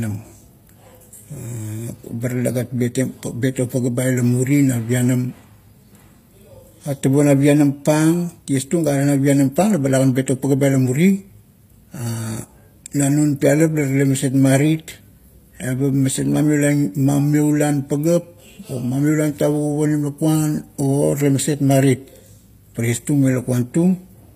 ba talegat betieng, betong paga ba ila muri na non pialap la tale maset marit, eba maset mamiolang, mameuluan pagap ga mameuluan tavukup onim lakuan o tale maset marit. Pa tiestung me lakuan tung,